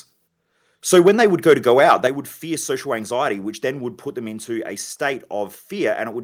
So when they would go to go out, they would fear social anxiety, which then would put them into a state of fear and it would